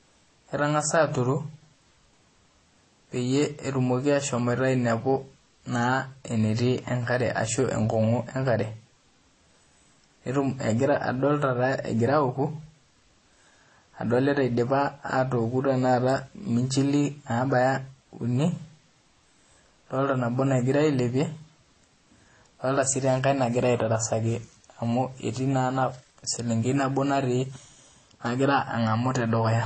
pee etum ashom ainepu enetii enkare ashuu enkong'u enkare adolita egira auku adolita eidipa aatooki iminchili adolita nabo nagirai ailepie adolita enkae nagira aitarasaki amu etii naa eselenkei nagira an'gamu te dukuya